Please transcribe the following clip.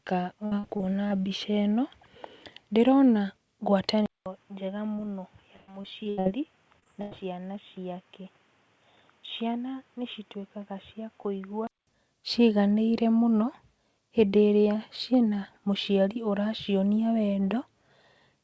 wa kuona mbica ĩno, ndĩrona ngwatanĩro njega mũno ya mũciari na ciana ciake. Ciana nĩ cituĩkaga cia kũigua ciganĩire mũno hĩndĩ ĩrĩa ciĩna mũciari ũracionia wendo,